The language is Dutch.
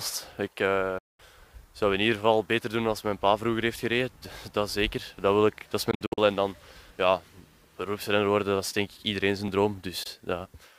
vast. Ik eh, zou in ieder geval beter doen als mijn pa vroeger heeft gereden. Dat zeker. Dat, wil ik, dat is mijn doel. En dan, ja, beroepsrenner worden, dat is denk ik iedereen zijn droom. Dus, ja.